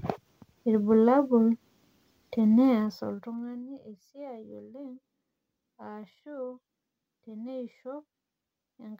irbulabol teneas oltungani esiai oleng ashu teneishop